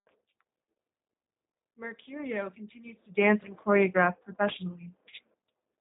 Mercurio continues to dance and choreograph professionally.